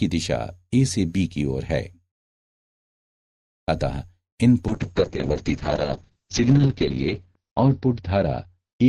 की दिशा ए से बी की ओर है अतः इनपुट प्रत्यावर्ती धारा सिग्नल के लिए आउटपुट धारा